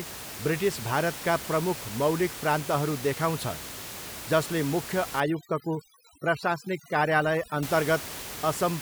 British भारतका प्रमुख मौलिक प्रान्तहरू देखाउँछ जसले मुख्य आयुक्तको प्रशासनिक कार्यालय अन्तर्गत असम